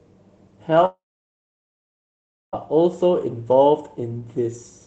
Health are also involved in this